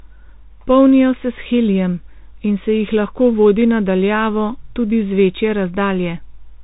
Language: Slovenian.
Polnijo se s helijem in se jih lahko vodi na daljavo tudi z večje razdalje.